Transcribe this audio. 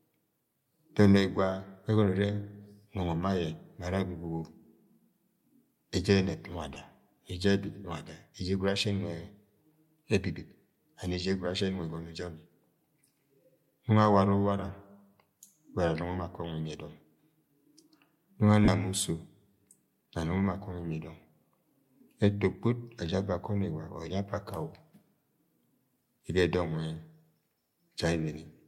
da ọnẹgwa yẹ ẹgọnọ ẹrẹ-e nungo ma ayẹ mara eje ẹnẹb nungo ada eje ẹbib nungo ada eje gwud ashi enuuge-ẹbibi and eje gwud ashi enung ẹbọni ẹgọnọ eje ọnnẹ nungọ awara ọwara wara nungọ mọ akọngo ga imie dọng nungọ ana ma uso na nungọ mọ akọngọ ga imie dọng ẹtọ kpot ẹjẹ ebo akẹ onegwa or ẹjẹ ebo akawo ege dọng nwẹ da ebere.